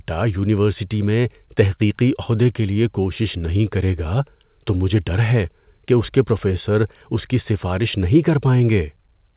بیٹا university میں تحقیقی عہدے کے لیے کوشش نہیں کرے گا تو مجھے ڈر ہے کہ اس کے پروفیسر اس کی سفارش نہیں کر پائیں گے۔